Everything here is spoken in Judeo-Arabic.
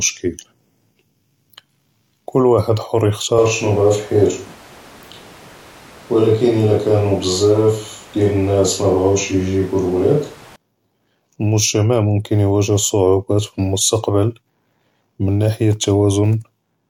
מְשְׁקֶל, כּל וַחַד חַר יִכְתַּאר שְׁנּוּ בְּغָא פִי חַיַאתוּ, וְלָקִין אִילָא קָאנּוּ בְּזַאף דִיַאל נַאס מָאבְּغָאוּש יִגִ'יבּוּ לְוְלַד, אֶלְמֻגְתַמַע יְמוּכֶּן יְוַאגֶ'ה סְעֻوبּוּת פִּלְמוּסְתַקְבַּל, מִן נַاحְיָה תַּוַאזוּן